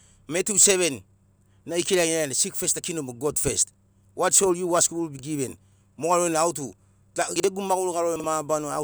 mathew 7 na ekragiani seek first the kingdom of god first what shall you ask will be given moga rorinai au tu gegu maguri garori mabarari